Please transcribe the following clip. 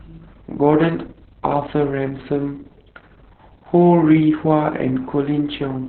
Gordon Arthur Ransome Ho Rih Hwa and Colin Cheong